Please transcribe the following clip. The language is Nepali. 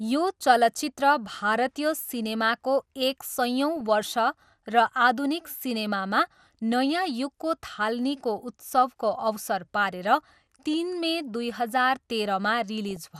यो चलचित्र भारतीय सिनेमाको एक सयौँ वर्ष र आधुनिक सिनेमामा नयाँ युगको थालनीको उत्सवको अवसर पारेर तिन मे दुई हजार तेरहमा रिलिज